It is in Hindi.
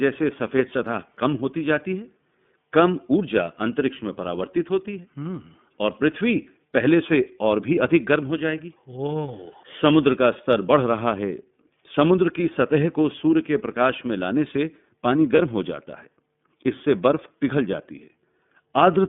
जैसे सफेद सतह कम होती जाती है कम ऊर्जा अंतरिक्ष में परावर्तित होती है हम्म। और पृथ्वी पहले से और भी अधिक गर्म हो जाएगी समुद्र का स्तर बढ़ रहा है समुद्र की सतह को सूर्य के प्रकाश में लाने से पानी गर्म हो जाता है इससे बर्फ पिघल जाती है आर्द्रता